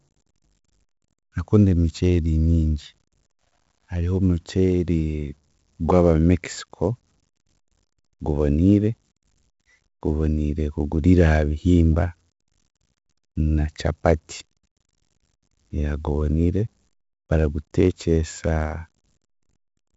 ndakunda emiceeri nyingi. Hariho omuceeri gw'Abamexico guboniire, guboniire kuguriira aha bihimba na kyapati. Guboniire baraguteekyesa,